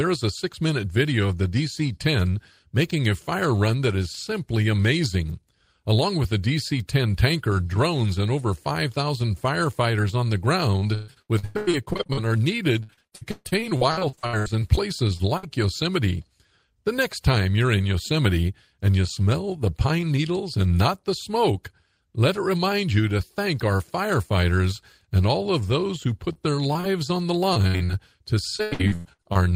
there is a six minute video of the DC 10 making a fire run that is simply amazing. Along with the DC 10 tanker, drones and over 5,000 firefighters on the ground with heavy equipment are needed to contain wildfires in places like Yosemite. The next time you're in Yosemite and you smell the pine needles and not the smoke, let it remind you to thank our firefighters and all of those who put their lives on the line to save our